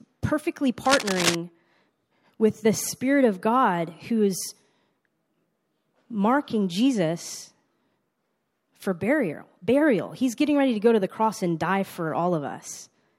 perfectly partnering with the Spirit of God who is marking Jesus for burial. Burial. He's getting ready to go to the cross and die for all of us.